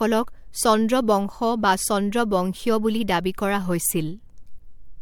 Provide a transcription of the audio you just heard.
চন্দ্ৰবংশ বা চন্দ্ৰ বংশীয় বুলি দাবী কৰা হৈছিল।